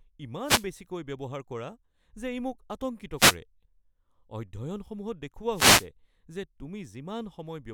ইমান বেছিকৈ ব্যৱহাৰ কৰা যে ই মোক আতংকিত কৰে। অধ্যয়নসমূহত দেখুওৱা হৈছে যে তুমি যিমান সময়